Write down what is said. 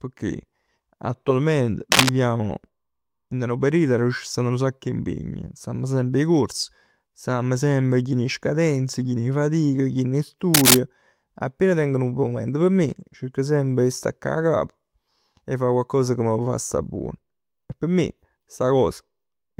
Pecchè attualmente viviamo dint 'a nu periodo arò ci stann nu sacc 'e impegni. Jamm semp 'e corsa. Stamm semp chin 'e scadenze. Chin 'e fatic, chien 'e sturj. Appena tengo nu momento p' me cerco semp 'e stacca 'a capa. 'E fa coccos che m' fa sta buono. E p' me sta cosa è